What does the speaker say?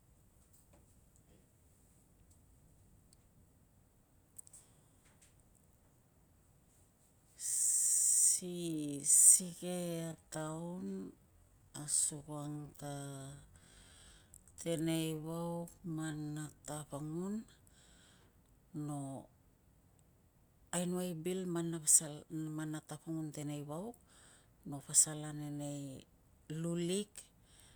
Si sikei a taun asukang ta tenei vauk man na tapangun no ainoai i bil man na pasal, man na tapangun enei vauk no pasal ane nei lu lik,